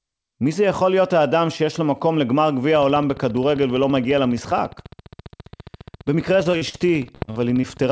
מי זה יכול להיות האדם שיש לו מקום לגמר גביע העולם בכדורגל ולא מגיע למשחק? במקרה זו אשתי, אבל היא נפטרה, עונה